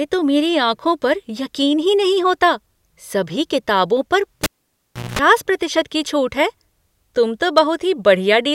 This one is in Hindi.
तो मेरी आंखों पर यकीन ही नहीं होता! सभी किताबों पर पचास प्रतिशत की छूट है। तुम तो बहुत ही बढ़िया